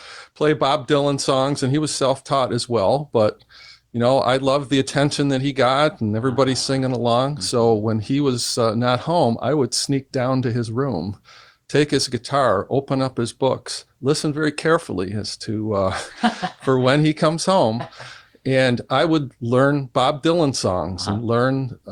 play Bob Dylan songs, and he was self-taught as well, but you know, I loved the attention that he got and everybody ah. singing along. Mm-hmm. So when he was uh, not home, I would sneak down to his room, take his guitar, open up his books, listen very carefully as to uh, for when he comes home. And I would learn Bob Dylan songs uh-huh. and learn